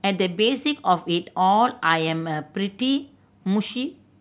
at the basic of it all I am a pretty mushy